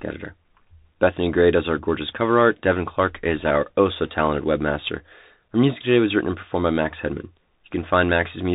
editor. Bethany Gray does our gorgeous cover art. Devin Clark is our oh so talented webmaster. Our music today was written and performed by Max Hedman. You can find Max's